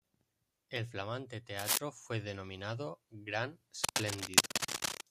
El flamante teatro fue denominado "Gran Splendid".